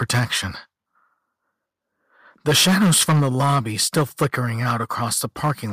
protection. The shadows from the lobby still flickering out across the parking